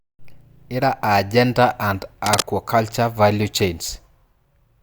ire aaa Gender and aquaculture value chains.